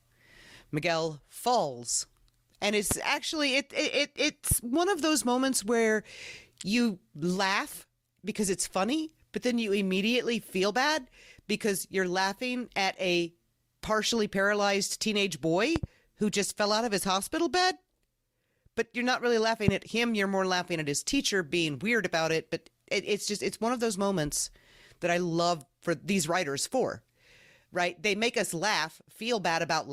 Miguel falls. And it's actually it, it, it it's one of those moments where you laugh because it's funny, but then you immediately feel bad because you're laughing at a partially paralyzed teenage boy who just fell out of his hospital bed? But you're not really laughing at him, you're more laughing at his teacher being weird about it. But it, it's just, it's one of those moments that I love for these writers for, right? They make us laugh, feel bad about